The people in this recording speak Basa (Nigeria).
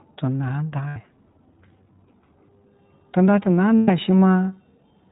tinda nda u tu nda ti na a nda u shima,